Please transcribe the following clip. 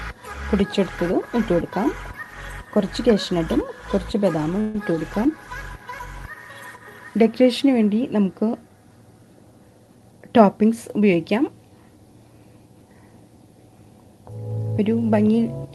പൊടിച്ചെടുത്തത് ഇട്ട് കൊടുക്കാം കുറച്ച് കേശനട്ടും കുറച്ച് ബദാമും ഇട്ട് കൊടുക്കാം ഡെക്കറേഷന് വേണ്ടി നമുക്ക് ടോപ്പിങ്സ് ഉപയോഗിക്കാം ഒരു ഭംഗിക്ക്